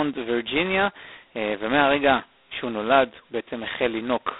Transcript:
וירג'יניה, ומהרגע שהוא נולד, הוא בעצם החל לינוק